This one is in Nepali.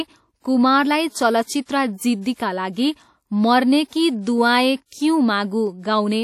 कुमारलाई चलचित्र जिद्दीका लागि मरने की दुआएँ क्यूँ मागूँ गाउने